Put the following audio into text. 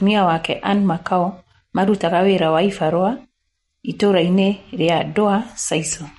mũtumia wake Ann Makau marutaga wĩra wa ibarũa ĩtũũra-inĩ rĩa Dwa Sisal.